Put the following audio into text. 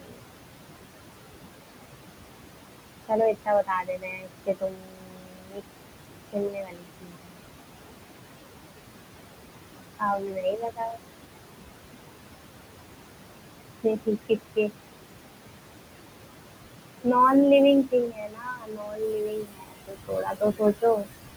ये चलो इतना बता दे रहे हैं इससे तुम ये खेलने वाली चीज है अब नहीं बताओ किसके नॉन लिविंग थिंग है ना नॉन लिविंग है तो थोड़ा तो सोचो कि